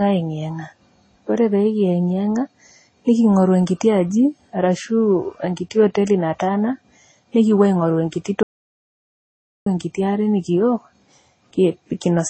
aiengeanga ,ore pekiengeanga nikingoru enkiti aji arashu enkiti oteli nataana nikipuo aingoru enkiti enkiti are nikiwok kinosita